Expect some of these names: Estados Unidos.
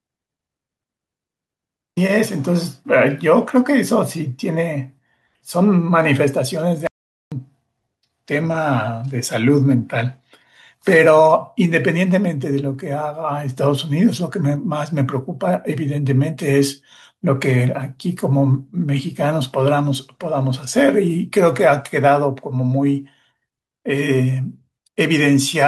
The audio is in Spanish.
y es, entonces, eh, yo creo que eso sí tiene. Son manifestaciones de algún tema de salud mental. Pero independientemente de lo que haga Estados Unidos, lo que me- más me preocupa, evidentemente, es lo que aquí como mexicanos podamos, podamos hacer. Y creo que ha quedado como muy eh, evidenciado